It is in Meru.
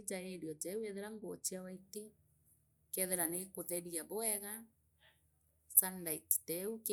iiji ariel jeu ethira nguu chia white ikeethira niikatheria bweega sunlight teu ki